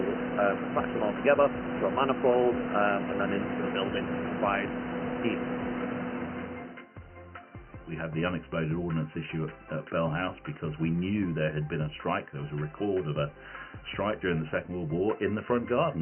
um, attach them all together to a manifold um, and then into the building to provide heat we had the unexploded ordnance issue at, at Bell House because we knew there had been a strike. There was a record of a strike during the Second World War in the front garden,